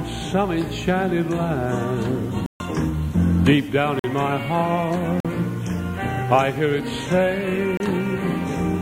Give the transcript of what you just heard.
some enchanted land. Deep down in my heart, I hear it say,